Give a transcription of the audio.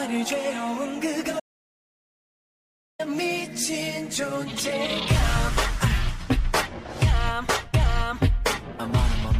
나를 죄어온 그것의 미친 존재감